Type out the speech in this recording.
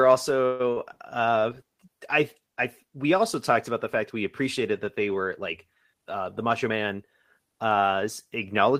were also, uh, I, I, we also talked about the fact we appreciated that they were like uh, the Macho Man uh acknowledged